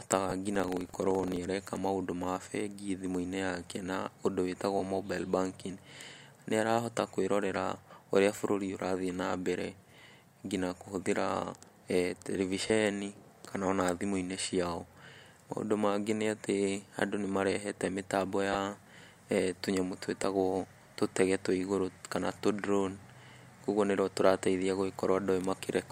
ahotaga nginya gũgĩkorwo nĩ areka maũndũ ma bengi thimũ-inĩ yake na ũndũ wĩtagwo mobile banking ,nĩ arahota kwĩrorera ũrĩa bũrũri ũrathiĩ na mbere , nginya kũhũthĩra tereviceni kana ona thimũ-inĩ ciao, maũndũ mangĩ nĩ atĩ andũ nĩ marehete mĩtambo ya tũnyamũ twĩtagwo tũtege twa igũrũ kana tu drawn , kũgwo nĩ two tũrateithia gũgĩkorwo andũ makĩrekondi,